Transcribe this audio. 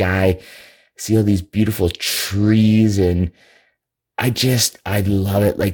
sky. I see all these beautiful trees and I just I love it. Like